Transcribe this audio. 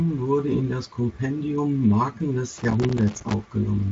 wurde in das Kompendium „Marken des Jahrhunderts“ aufgenommen.